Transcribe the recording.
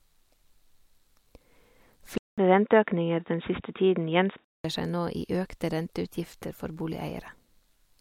Flere renteøkninger den siste tiden gjenspeiler seg nå i økte renteutgifter for boligeiere.